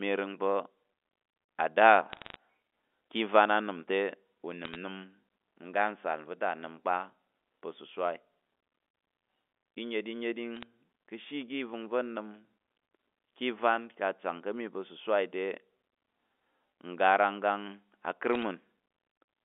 mi rin pa a dar ki van anim te. unəm i ga nəm sal va ta nim kpa ka saswai, i nyedinnyedin ka shi van va nim ka van. ka chan ka mi ka siswai in ga rangan akirman